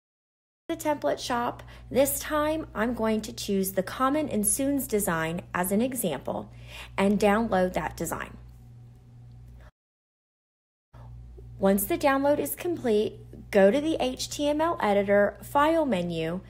the template shop. This time I'm going to choose the Common and Soons design as an example and download that design. Once the download is complete, go to the HTML editor file menu